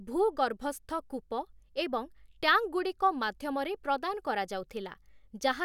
ଭୂଗର୍ଭସ୍ଥ କୂପ ଏବଂ ଟ୍ୟାଙ୍କ୍‌ଗୁଡ଼ିକ ମାଧ୍ୟମରେ ପ୍ରଦାନ କରାଯାଉଥିଲା,